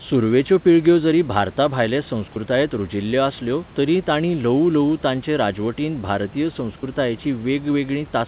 सुरवेच्यो पिळग्यो जरी भारता भायले संस्कृतायेंत रुजिल्ल्यो आसल्यो तरीय तांणी ल्हवू ल्हवू तांचे राजवटींत भारतीय संस्कृतायेचीं वेगवेगळीं